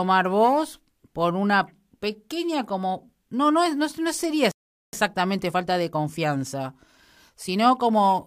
tomar vos por una pequeña como... No, no, es, no, no sería exactamente falta de confianza, sino como,